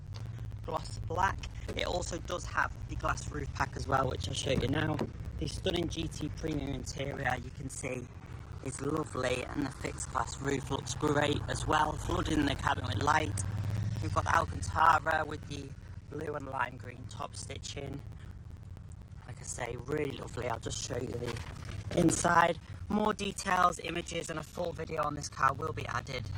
gloss black it also does have the glass roof pack as well which i'll show you now the stunning gt premium interior you can see is lovely and the fixed glass roof looks great as well flooding the cabin with light we've got the alcantara with the blue and lime green top stitching like I say, really lovely. I'll just show you the inside. More details, images, and a full video on this car will be added